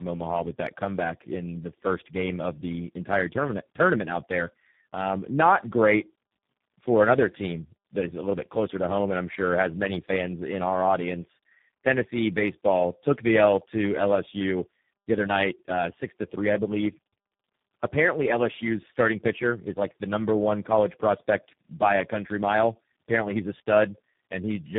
Omaha with that comeback in the first game of the entire tournament tournament out there. Um, not great for another team that is a little bit closer to home and I'm sure has many fans in our audience. Tennessee baseball took the L to LSU the other night, uh, six to three, I believe. Apparently, LSU's starting pitcher is like the number one college prospect by a country mile. Apparently, he's a stud and he just